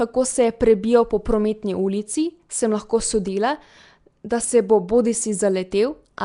kako se je prebijal po prometni ulici, sem lahko sodila, da se bo bodisi zaletel